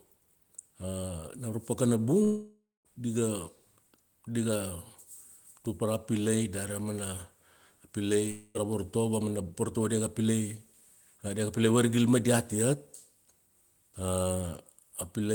a nam ra pakana bung, diga, diga tur pa ra pilai dari a mana pilai tara vartovo. A mana vartovo diga pilai, diaga pilai vargil ma diat iat. A pilai